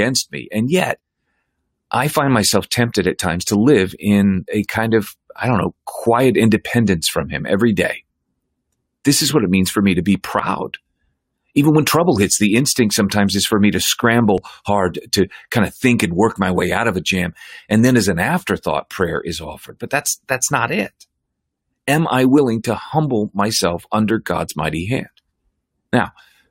against me? And yet I find myself tempted at times to live in a kind of, I don't know, quiet independence from him every day. This is what it means for me to be proud. Even when trouble hits, the instinct sometimes is for me to scramble hard to kind of think and work my way out of a jam. And then as an afterthought, prayer is offered. But that's, that's not it. Am I willing to humble myself under God's mighty hand? Now,